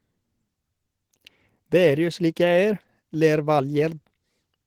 - Det er jo slik jeg er, ler Valgerd.